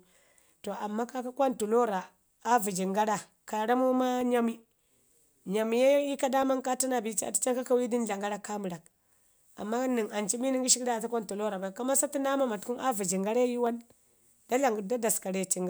to amma kakə controller ga rəjjəngara kara man, ma nyami, nyamiye ka taa naa bia atiye ka kau yadu nən aa dlam gara ka mərrak amman nən ancu bi nən gəshi gəri aa taa controller bai ka massatu nən naa mama tuku aa vəjjin gara ii yuwan da daskare təngara